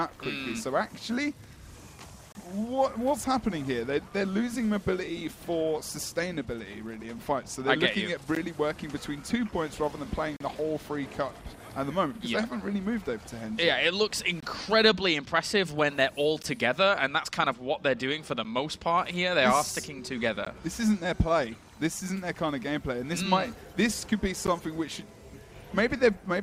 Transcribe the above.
map quickly. Mm. So actually, what what's happening here? They're, they're losing mobility for sustainability, really, in fights. So they're I looking at really working between two points rather than playing the whole free cut at the moment because yeah. they haven't really moved over to Henry. Yeah, it looks incredibly impressive when they're all together, and that's kind of what they're doing for the most part here. They this, are sticking together. This isn't their play. This isn't their kind of gameplay, and this mm. might this could be something which maybe they've maybe